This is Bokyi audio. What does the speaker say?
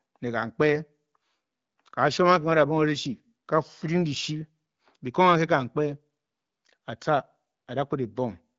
ne kamkpe. kashuan anke nki ba dabong. ereshi ka-furing dishi bi kong ganke. kampe atca a-da kped ebong